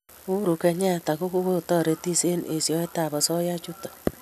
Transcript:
uhuru kenyatta ko kotaretis eng' eshoet ab asoya chutok